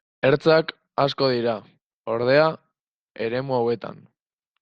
Ertzak asko dira, ordea, eremu hauetan.